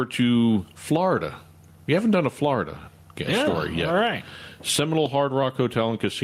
to Florida. We haven't done a Florida yeah, story yet. All right. Seminole Hard Rock Hotel and Casino.